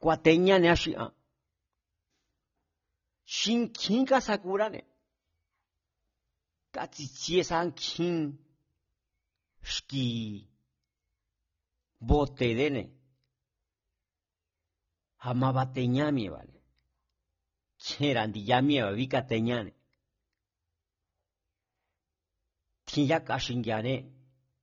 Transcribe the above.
kuateñánia xi an, xi nkjín kasakuráne̱, kátsitsíé sa nkjín xki̱ bote̱déne̱, a̱ma bateñámi̱e̱ba̱ne̱, kjienra̱ ndiya míee̱ba̱ bíkateñáne̱. Tjin yáka xingi̱a̱ane